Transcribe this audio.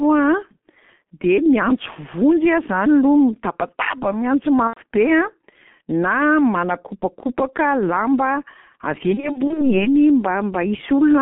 aho a de miantso vonjy aho zany loha, mitabataba miantso mafy be a, na manakopakopaka lamba avy eny ambony eny mba- mba hisy olona